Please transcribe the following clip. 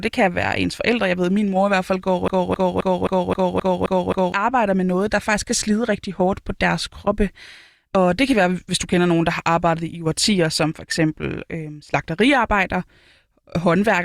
det kan være ens forældre. Jeg ved, min mor i hvert fald går rundt arbejder med noget, der faktisk kan slide rigtig hårdt på deres kroppe. Og det kan være, hvis du kender nogen, der har arbejdet i årtier, som for eksempel øh, slagteriarbejder, håndværker,